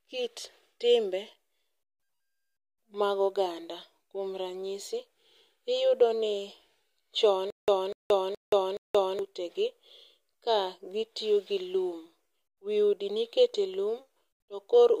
kit timbe mag oganda kuom ranyisi, iyudo ni, chon utegi ka gitiyo gi lum, wi udi nikete lum, to kor